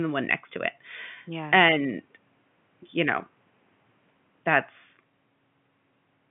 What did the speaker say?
the one next to it yeah and you know that's